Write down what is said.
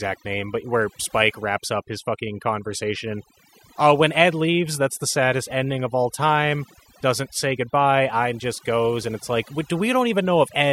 exact name but where Spike wraps up his fucking conversation. Uh, when Ed leaves, that's the saddest ending of all time. Doesn't say goodbye. Ein just goes, and it's like, do we don't even know if Ed